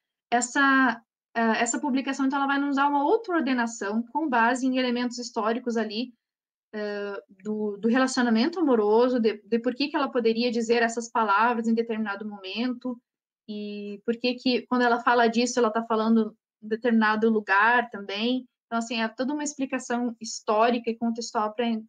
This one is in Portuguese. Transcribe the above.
essa, uh, essa publicação então, ela vai nos dar uma outra ordenação com base em elementos históricos ali uh, do, do relacionamento amoroso, de, de por que, que ela poderia dizer essas palavras em determinado momento, e por que que quando ela fala disso, ela está falando em determinado lugar também. Então, assim, é toda uma explicação histórica e contextual para